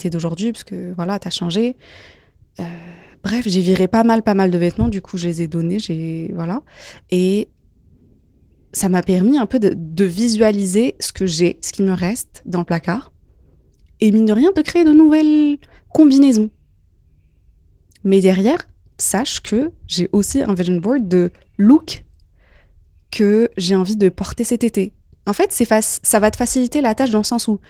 d'aujourd'hui, parce que voilà, t'as changé. Euh, bref, j'ai viré pas mal, pas mal de vêtements. Du coup, je les ai donnés. J'ai voilà. Et ça m'a permis un peu de, de visualiser ce que j'ai, ce qui me reste dans le placard, et mine de rien de créer de nouvelles combinaisons. Mais derrière, sache que j'ai aussi un vision board de look que j'ai envie de porter cet été. En fait, c'est ça va te faciliter la tâche dans le sens où